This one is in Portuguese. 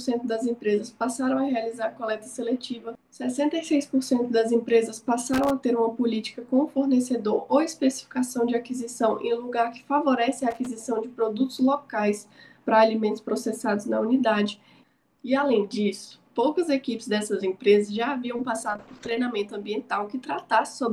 das empresas passaram a realizar coleta seletiva. 66% das empresas passaram a ter uma política com fornecedor ou especificação de aquisição em lugar que favorece a aquisição de produtos locais para alimentos processados na unidade. E além disso, poucas equipes dessas empresas já haviam passado por treinamento ambiental que tratasse sobre